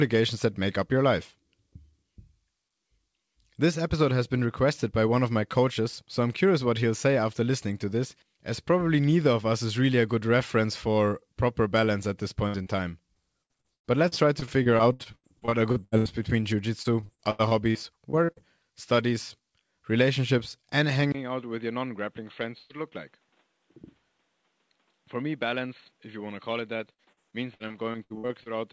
obligations that make up your life. This episode has been requested by one of my coaches, so I'm curious what he'll say after listening to this, as probably neither of us is really a good reference for proper balance at this point in time. But let's try to figure out what a good balance between jiu jitsu, other hobbies, work, studies, relationships, and hanging out with your non grappling friends could look like. For me, balance, if you want to call it that, means that I'm going to work throughout the day,